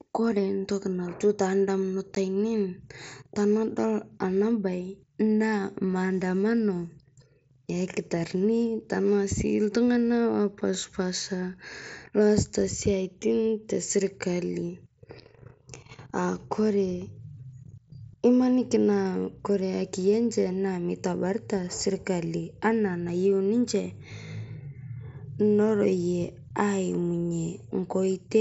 Ore entoki nalotu edamunot ainei tenadol ena mbae naa mandamano oo ildakitarini tenaa sii iltung'ana opashipasha losita siatin tee sirkali ore emaniki naa hakii mitabarito sirkali enaa enayiou ninje ning'orunye eyimunye